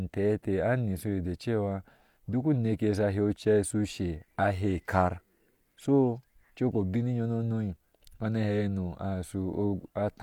anteh te a nyishiyir de cewa duk uneke ye sha heucpo su shɛ a he ikar so, cok o bin yenonoo ashu ataa